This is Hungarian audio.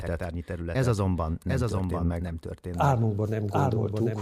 hektárnyi területet. Ez azonban nem történt meg. Álmunkban nem